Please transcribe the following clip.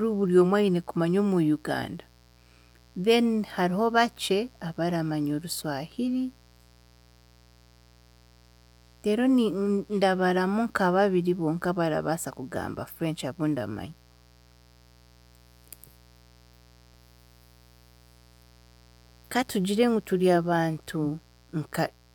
o- buryomwe aine kumanya omu Uganda, then hariho bakye abaramanya Oruswahiri, reero ni- ndabaramu nka babiri bonka abarabaasa kugamba French abundamanya. Katugire ngu turi abantu nka